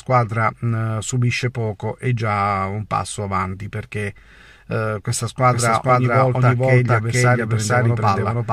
squadra mh, subisce poco è già un passo avanti perché Uh, questa squadra ogni volta che gli avversari prendevano palla